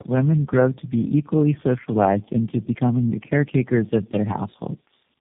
women grow to be equally socialised into becoming the caretakers of their households.